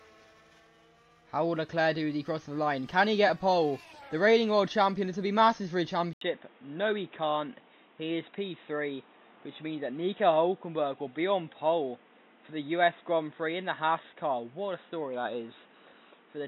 How will Leclerc do as he crosses the line? Can he get a pole? The reigning world champion, is will be Masters for the championship. No, he can't. He is P3, which means that Nico Hulkenberg will be on pole for the US Grand Prix in the Haas car. What a story that is for the